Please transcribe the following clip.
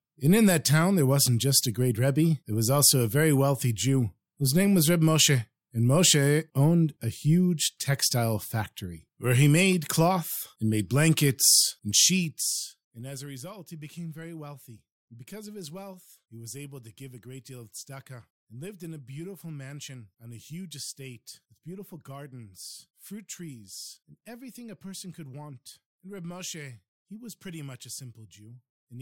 And in that town, there wasn't just a great Rebbe, there was also a very wealthy Jew, whose name was Reb Moshe. And Moshe owned a huge textile factory where he made cloth and made blankets and sheets. And as a result, he became very wealthy. And because of his wealth, he was able to give a great deal of tzedakah and lived in a beautiful mansion on a huge estate with beautiful gardens, fruit trees, and everything a person could want. And Reb Moshe, he was pretty much a simple Jew. And